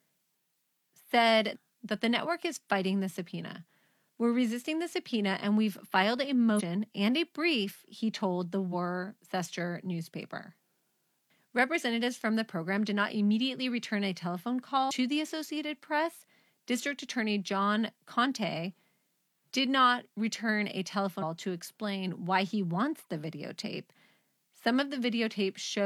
said that the network is fighting the subpoena. We're resisting the subpoena and we've filed a motion and a brief, he told the Worcester newspaper. Representatives from the program did not immediately return a telephone call to the Associated Press. District Attorney John Conte did not return a telephone call to explain why he wants the videotape. Some of the videotape